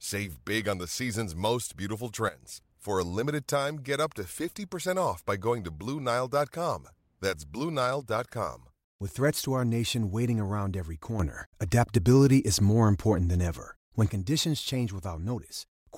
Save big on the season's most beautiful trends. For a limited time, get up to 50% off by going to Bluenile.com. That's Bluenile.com. With threats to our nation waiting around every corner, adaptability is more important than ever. When conditions change without notice,